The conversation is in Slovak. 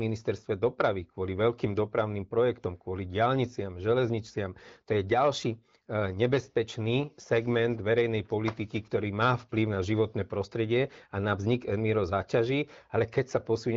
ministerstve dopravy kvôli veľkým dopravným projektom, kvôli diálniciam, železniciam, To je ďalší e, nebezpečný nebezpečný segment verejnej politiky, ktorý má vplyv na životné prostredie a na vznik Enmiro záťaží, ale keď sa posunieme